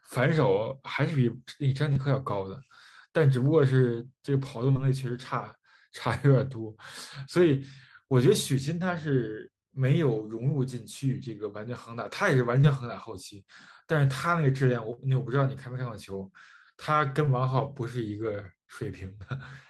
反手还是比比张继科要高的。但只不过是这个跑动能力确实差差有点多，所以我觉得许昕他是没有融入进去这个完全横打，他也是完全横打后期，但是他那个质量我那我不知道你看没看过球，他跟王皓不是一个水平的，